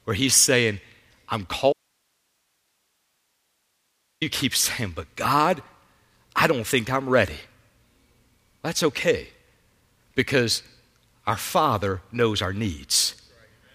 where He's saying, I'm calling you keep saying, But God, I don't think I'm ready. That's okay because our Father knows our needs.